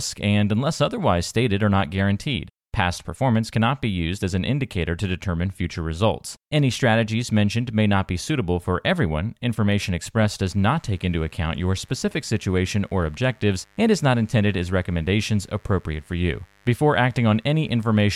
and, unless otherwise stated, are not guaranteed. Past performance cannot be used as an indicator to determine future results. Any strategies mentioned may not be suitable for everyone. Information expressed does not take into account your specific situation or objectives and is not intended as recommendations appropriate for you. Before acting on any information